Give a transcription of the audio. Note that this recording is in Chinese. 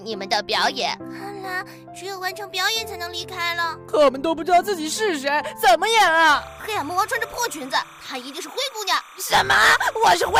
你们的表演。看来只有完成表演才能离开了。可我们都不知道自己是谁，怎么演啊？黑暗魔王穿着破裙子，她一定是灰姑娘。什么？我是灰